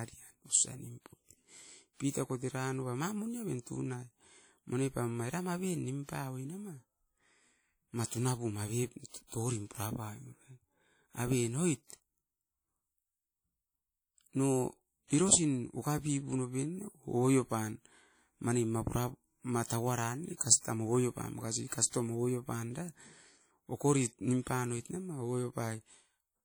amariat osa ne, pitakut eranoa mam mone aven tunai. Mone pam eram aven nim pavoi na ma, ma tuna pum aven pura pavoim, no irosin ukapipuno en na? Ovoio pai kastam nim poit ne ma okori puran.